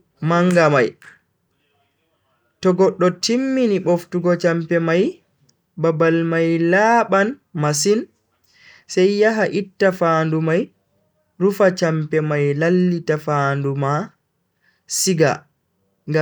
manga mi. to goddo timmini boftugo champe mai babal mai laaban masin sai yaha itta fandu mai rufa champe mai lallita fandu ma siga ngam